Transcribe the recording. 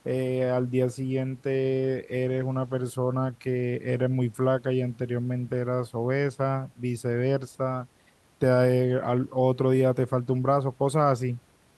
eh, al día siguiente eres una persona que eres muy flaca y anteriormente eras obesa, viceversa, te, eh, al otro día te falta un brazo, cosas así.